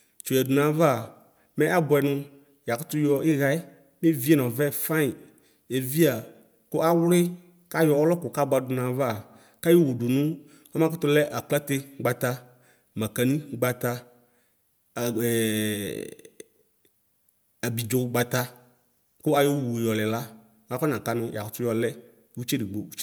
tsi yɔyadʋ nava mɛ abʋɛ nʋ yakʋtʋ yɔ iɣaɛ mevie nɔvɛ fanyi eviea kʋ awli kayɔ ɔlɔkʋ kabʋadʋ nava kayo wʋdʋnʋ ɔmakʋlɛ ablategbeta makanigbata asidzogbata kʋ ayɔwʋ yɔlɛla mafɔ nakanʋ yakʋtʋ yɔtɛ itsiedigbo